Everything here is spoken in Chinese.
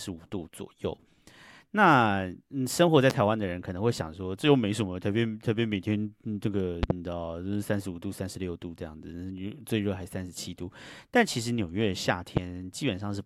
十五度左右。那嗯，生活在台湾的人可能会想说，这又没什么特别特别每天这个你知道，就是三十五度、三十六度这样子，最热还三十七度。但其实纽约的夏天基本上是